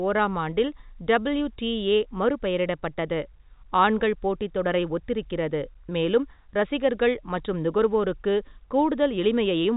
ஓராம் ஆண்டில், டபிள்யு.டி.ஏ மறுபெயரிடப்பட்டது, ஆண்கள் போட்டித் தொடரை ஒத்திருக்கிறது, மேலும் ரசிகர்கள் மற்றும் நுகர்வோருக்கு கூடுதல் எளிமையையும்